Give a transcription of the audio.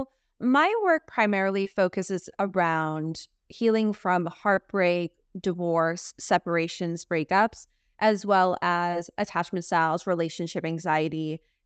my work primarily focuses around healing from heartbreak, divorce, separations, breakups, as well as attachment styles, relationship anxiety,